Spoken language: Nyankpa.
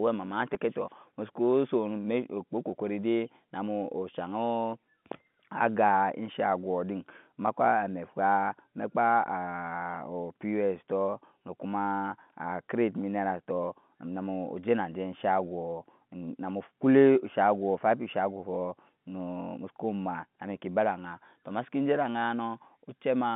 owɛmama ma tɛkɛ tɔɔ musuku sɔɔn ku kokori dai namu shagan aga in shago din maka amɛfa maka opos tɔɔ nakuma acreat minerals tɔɔ namu jɛnajɛ enshagɔɔ namu kule oshagɔɔ kɔɔ musuku ma nabiki bada agan tɔɔ masiki jɛ da aganɔɔ ochɛma